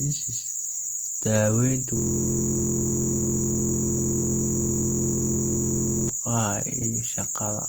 daaweyntu murqaha iyo shaqada.